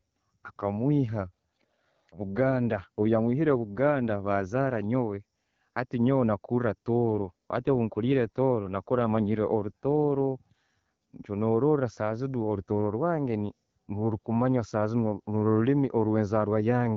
akamwiha buganda. Obweyamwihire buganda, bazaara nyonwe hati nyonwe nakura tooro. Hati bwenkurire tooro, nakura manyire orutooro nikyo norora saahazino orutooro rwange nirwonkumanya sahazino, ni rwo oruliimi orwenzarwa yange.